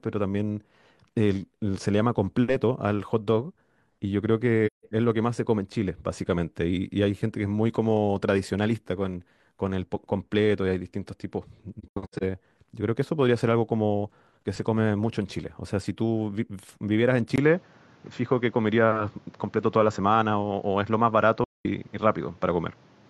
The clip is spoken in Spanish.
pero también el- el- se le llama completo al hot dog y yo creo que es lo que más se come en Chile, básicamente. Y, y hay gente que es muy como tradicionalista con, con el po- completo y hay distintos tipos. Entonces, yo creo que eso podría ser algo como que se come mucho en Chile. O sea, si tú vi- f- vivieras en Chile, fijo que comerías completo toda la semana o, o es lo más barato y, y rápido para comer.